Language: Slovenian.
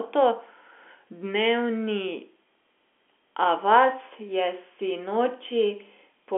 Dnevni Avaz je sinoči